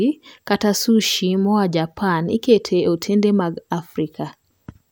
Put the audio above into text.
kata sushi moa Japan iketo e otende wa mag Afrika